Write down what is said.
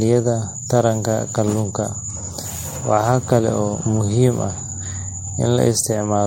xilliyada taranka kalluunka. Waxaa kale oo muhiim ah in la isticmaalo